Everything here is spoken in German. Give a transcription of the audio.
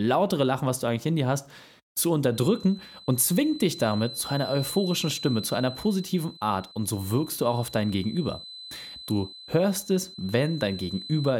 lautere Lachen, was du eigentlich in dir hast, zu unterdrücken und zwingt dich damit zu einer euphorischen Stimme, zu einer positiven Art. Und so wirkst du auch auf dein Gegenüber. Du hörst es, wenn dein Gegenüber